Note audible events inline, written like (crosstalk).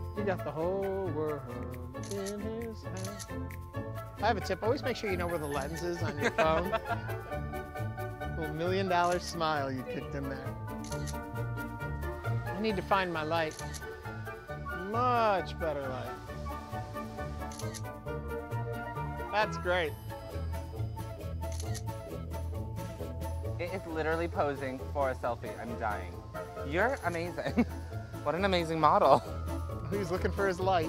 got the whole world in his I have a tip. Always make sure you know where the lens is on your phone. (laughs) little million dollar smile you kicked in there. I need to find my light. Much better light. That's great. It is literally posing for a selfie. I'm dying. You're amazing. (laughs) what an amazing model. (laughs) He's looking for his light.